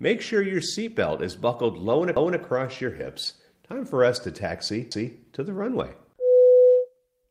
Make sure your seatbelt is buckled low and across your hips. Time for us to taxi to the runway.